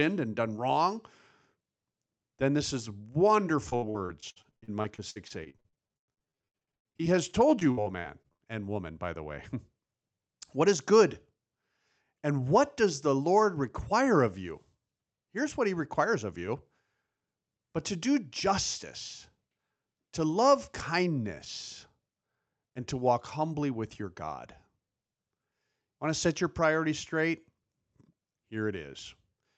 and done wrong, then this is wonderful words in Micah 6 8. He has told you, O man and woman, by the way, what is good and what does the Lord require of you? Here's what he requires of you but to do justice, to love kindness, and to walk humbly with your God. Want to set your priorities straight? Here it is